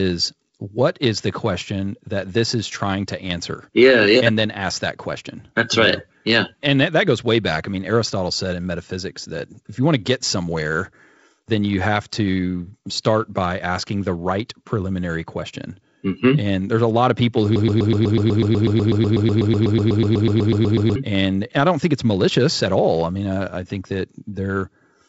is what is the question that this is trying to answer? Yeah, yeah. And then ask that question. That's right. Yeah. And that, that goes way back. I mean, Aristotle said in metaphysics that if you want to get somewhere, then you have to start by asking the right preliminary question. Mm-hmm. And there's a lot of people And I don't think it's malicious at all. I mean, I, I, think that they're